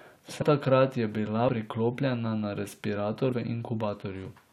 Vse od takrat je bila priklopljena na respirator v inkubatorju.